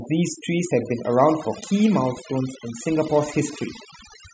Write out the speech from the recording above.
these trees have been around for key milestones in Singapore's history